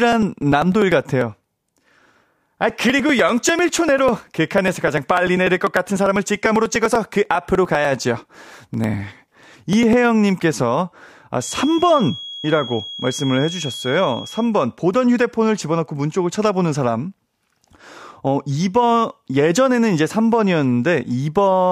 남돌 같아요. 아, 그리고 0.1초 내로 그 칸에서 가장 빨리 내릴 것 같은 사람을 직감으로 찍어서 그 앞으로 가야죠. 네. 이혜영님께서 아, 3번 이라고 말씀을 해주셨어요. 3번, 보던 휴대폰을 집어넣고 문 쪽을 쳐다보는 사람. 어, 2번, 예전에는 이제 3번이었는데, 2번,